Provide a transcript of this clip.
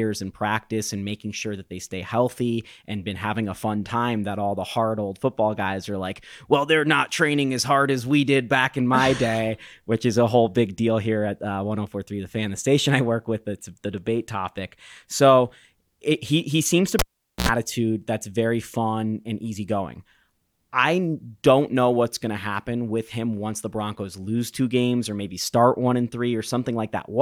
in practice and making sure that they stay healthy and been having a fun time that all the hard old football guys are like, well, they're not training as hard as we did back in my day, which is a whole big deal here at uh, 1043 The Fan, the station I work with. It's the debate topic. So it, he he seems to attitude that's very fun and easygoing. I don't know what's going to happen with him once the Broncos lose two games or maybe start one and three or something like that. What